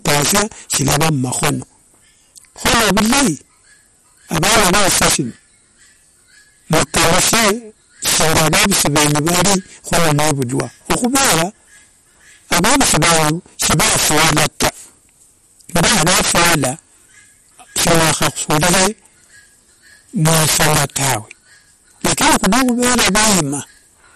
mukasia silava mumakhono kho novulai vana va sishe shino mukalushe shinga vevusi venyu vari khunimwivulwa okhuvera avevusi venyu shivefuola taa nivava vefuola si mwakhakhurire mwasoma tawe lakini khuluokhuvera veima